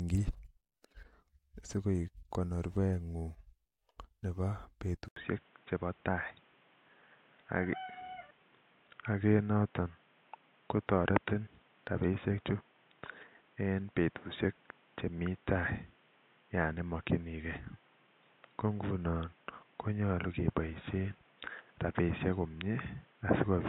benkit sikoik konorwet ng'ung nebo betusiek chebo tai ak en noton ko toretin rapisiek chu en betusiek chemii tai yon imokyinigee ko ngunon ko nyolu keboisien rapisiek komie asikobit